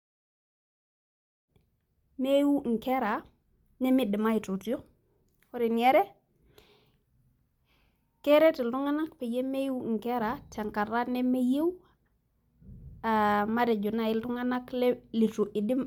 pee meiu nkera nemeidim aitotio. ore eniare, keret iltunganak peyie meiu nkera tenkata nemeyieu. matejo, naai iltunganak leitu idim,